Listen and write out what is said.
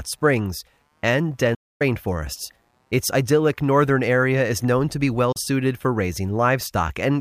springs, and dense rainforests. Its idyllic northern area is known to be well suited for raising livestock, and